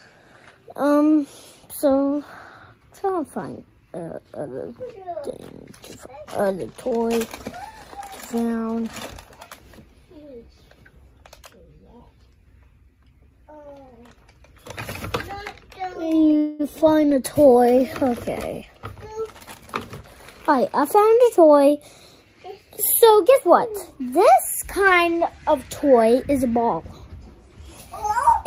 Um, so try to find uh, other thing, other toy found. You find a toy, okay. Hi! I found a toy. So guess what? This kind of toy is a ball.